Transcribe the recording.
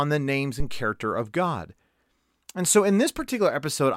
the names and character of God. And so in this particular episode, I